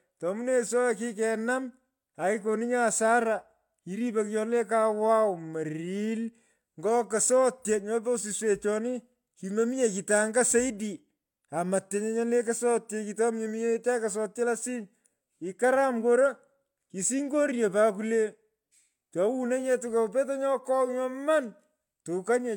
Tomunenyi sogha kikenam. aki koninyi hasara. Kripei. kyoni le kowaw. moril. ngo kosotyo nyopo osiswechoni. kimomitenye kito anga saidi amo tyaa mye nyono le kosotyo. kitomomye mi acha kosotyo losiny. kikaram koro. kisingoryo pat kwulee towononyi yee tukukuu petei nyo kogh nyoman. Tuka nye